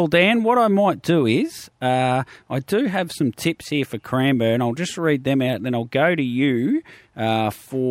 Dan. What I might do is uh, I do have some tips here for Cranbourne. I'll just read them out, then I'll go to you uh, for